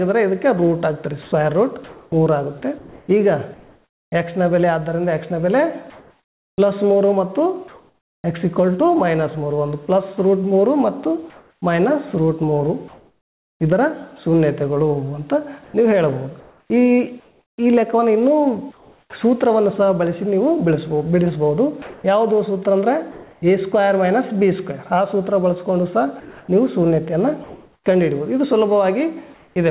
ತೆಗೆದ್ರೆ ಇದಕ್ಕೆ ರೂಟ್ ಆಗ್ತಾರೆ ಸ್ಕ್ವೇರ್ ರೂಟ್ ಮೂರು ಆಗುತ್ತೆ ಈಗ ಎಕ್ಸ್ನ ಬೆಲೆ ಆದ್ದರಿಂದ ಎಕ್ಸ್ನ ಬೆಲೆ ಪ್ಲಸ್ ಮೂರು ಮತ್ತು ಎಕ್ಸ್ ಈಕ್ವಲ್ ಟು ಮೈನಸ್ ಮೂರು ಒಂದು ಪ್ಲಸ್ ರೂಟ್ ಮೂರು ಮತ್ತು ಮೈನಸ್ ರೂಟ್ ಮೂರು ಇದರ ಶೂನ್ಯತೆಗಳು ಅಂತ ನೀವು ಹೇಳಬಹುದು ಈ ಈ ಲೆಕ್ಕವನ್ನು ಇನ್ನೂ ಸೂತ್ರವನ್ನು ಸಹ ಬಳಸಿ ನೀವು ಬಿಡಿಸ್ಬೋ ಬಿಡಿಸ್ಬೋದು ಯಾವುದು ಸೂತ್ರ ಅಂದರೆ A square minus B square ಆ ಸೂತ್ರ ಬಳಸ್ಕೊಂಡು ಸಹ ನೀವು ಶೂನ್ಯತೆಯನ್ನು ಕಂಡುಹಿಡ್ಬೋದು ಇದು ಸುಲಭವಾಗಿ ಇದೆ